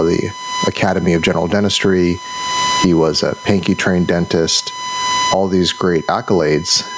of the Academy of General Dentistry. He was a Pankey trained dentist, all these great accolades